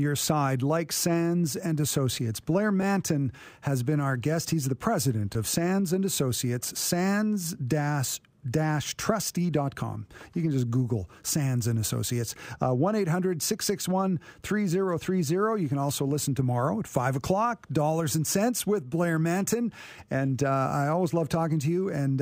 your side, like Sands and Associates. Blair Mantin has been our guest. He's the president of Sands and Associates, Sands trustycom dash trustee.com. You can just Google Sands and Associates. Uh, 1 800 661 3030. You can also listen tomorrow at 5 o'clock, Dollars and Cents with Blair Mantin. And uh, I always love talking to you, and